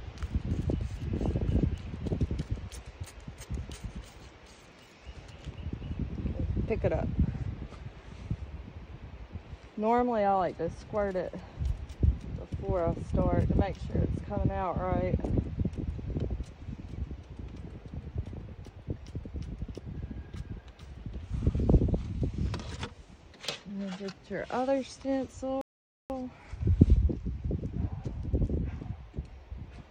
pick it up. Normally I like to squirt it before I start to make sure it's coming out right. get your other stencil.